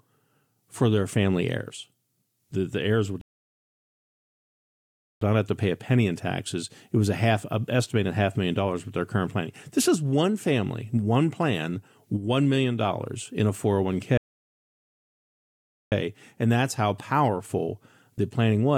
for their family heirs the, the heirs would not have to pay a penny in taxes. It was a half, a estimated half million dollars with their current planning. This is one family, one plan, one million dollars in a 401k. And that's how powerful the planning was.